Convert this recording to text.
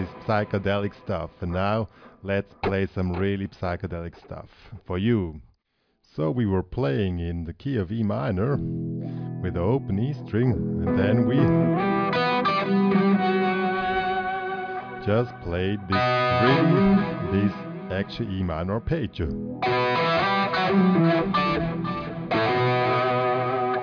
this psychedelic stuff. And now let's play some really psychedelic stuff for you. So we were playing in the key of E minor with the open E string, and then we just played this really, this actual E minor arpeggio.